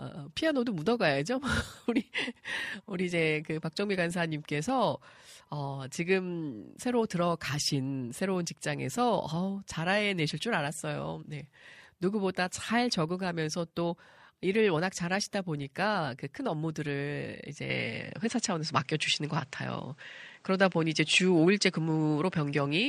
어, 피아노도 묻어가야죠. 우리, 우리 이제 그 박정미 간사님께서, 어, 지금 새로 들어가신 새로운 직장에서, 어, 잘해내실 줄 알았어요. 네. 누구보다 잘 적응하면서 또, 일을 워낙 잘하시다 보니까 그 큰 업무들을 이제 회사 차원에서 맡겨주시는 것 같아요. 그러다 보니 이제 주 5일제 근무로 변경이